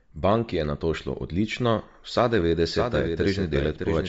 Banki je nato šlo odlično, vsa devetdeseta je tržni delež